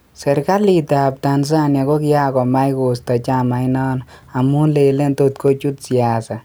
serkalit ap Tanzania ko kiangomach kosta chamait nano amun lele totkochut siasa.